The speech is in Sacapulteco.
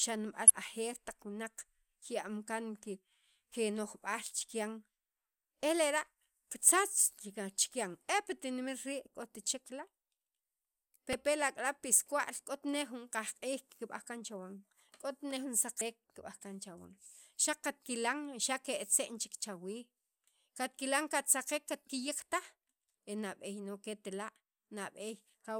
xa' rimal ajer taq wuwaq kiya'm kankino'jb'al chikyan elera' kitzatzt chikyan e pitinimet rii' k'ot chek laa' kepe' lak'alaab' pi iskwa'l k'ot ne' jun qajq'iij kikb'aj kan chawan kot ne' jun saqarek kikb'ak kan chawan xaq katkilan xaq ketze'n chek chawij katkilan katzaqak katkiyiq taj e nab'eey no ketala'